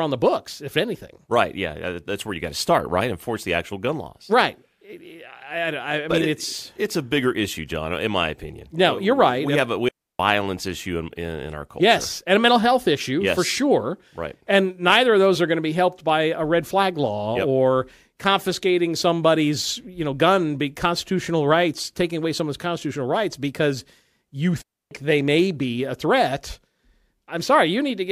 on the books, if anything. Right. Yeah. Uh, that's where you got to start. Right. Enforce the actual gun laws. Right. I, I, I mean, it, it's it's a bigger issue, John, in my opinion. No, you're right. We have a, we violence issue in, in, in our culture. Yes, and a mental health issue yes. for sure. Right, and neither of those are going to be helped by a red flag law yep. or confiscating somebody's you know gun, be constitutional rights, taking away someone's constitutional rights because you think they may be a threat I'm sorry, you need to